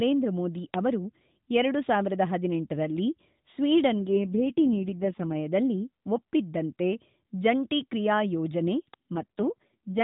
ನರೇಂದ್ರ ಮೋದಿ ಅವರು ಎರಡು ಸಾವಿರದ ಹದಿನೆಂಟರಲ್ಲಿ ಸ್ವೀಡನ್ ಗೆ ಭೇಟಿ ನೀಡಿದ್ದ ಸಮಯದಲ್ಲಿ ಒಪ್ಪಿದ್ದಂತೆ ಜಂಟಿ ಕ್ರಿಯಾ ಯೋಜನೆ ಮತ್ತು